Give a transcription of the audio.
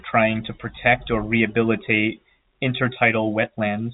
trying to protect or rehabilitate intertidal wetlands.